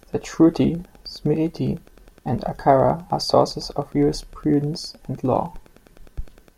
that Shruti, Smriti and Achara are sources of jurisprudence and law.